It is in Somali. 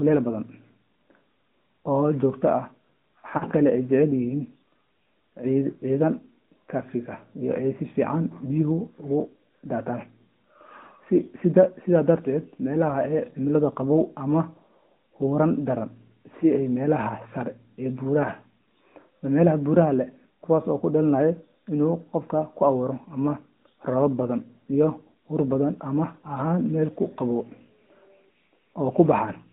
kulayl badan oo joogto ah. Waxa kale oo ay jecel yihiin ciidaha khafiifka ah ee si fiican biyuhu uga daataan. Sidaa darteed, meelaha leh cimilo qabow ama huur daran, sida meelaha sare ee buuraleyda ama meelaha leh roobab badan iyo huur badan, ma ahan meel ku habboon baobabka inay ku baxaan.